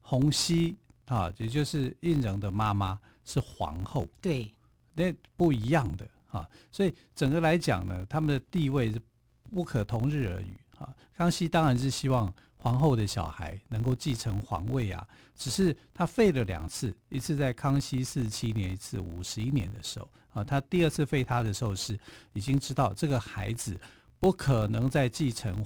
洪熙啊，也就是胤仁的妈妈是皇后，对，那不一样的啊，所以整个来讲呢，他们的地位是不可同日而语。啊，康熙当然是希望皇后的小孩能够继承皇位啊，只是他废了两次，一次在康熙四十七年，一次五十一年的时候啊，他第二次废他的时候是已经知道这个孩子不可能再继承